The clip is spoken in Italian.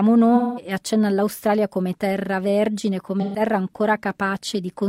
noi accenna all'Australia come terra vergine, come terra ancora capace di